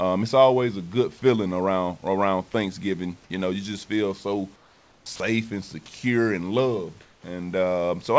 Um, it's always a good feeling around around Thanksgiving. You know, you just feel so safe and secure and loved. And um, so